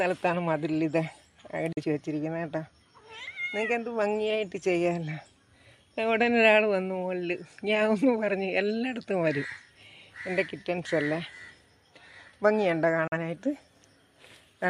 സ്ഥലത്താണ് മതിലിത് അടിച്ചു വച്ചിരിക്കുന്നത് കേട്ടോ നിങ്ങൾക്ക് എന്ത് ഭംഗിയായിട്ട് ചെയ്യാമല്ലോ ഉടനെ ഒരാൾ വന്നു മുകളിൽ ഞാൻ ഒന്ന് പറഞ്ഞ് എല്ലായിടത്തും വരും എൻ്റെ കിറ്റൻസ് അല്ലേ ഭംഗിയുണ്ടോ കാണാനായിട്ട്